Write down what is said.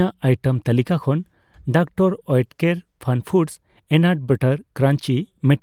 item ᱛᱟᱹᱞᱤᱠᱟ ᱠᱷᱚᱱ doctor Oetker FunFoods peanut ᱵᱟᱨᱟᱴ ᱠᱨᱟᱧᱡᱤ ᱢᱮᱴᱟᱣ